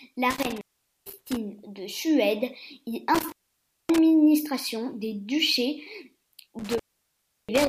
La Christine de Suède y l'administration des duchés Brême-et-Verden.